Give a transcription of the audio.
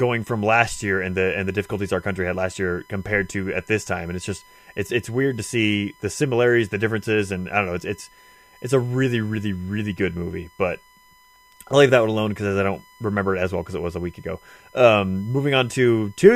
going from last year and the and the difficulties our country had last year compared to at this time and it's just it's it's weird to see the similarities the differences and i don't know it's it's it's a really really really good movie but i'll leave that one alone because i don't remember it as well because it was a week ago um, moving on to